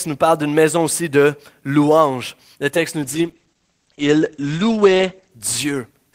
nous parle d'une maison aussi de louange. Le texte nous dit, il louait Dieu.